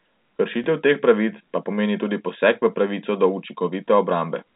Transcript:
Kršitev teh pravic pa pomeni tudi poseg v pravico do učinkovite obrambe.